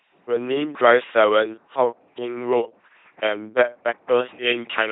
Brani Drive Seven Hawkinge Road and Backpackers Inn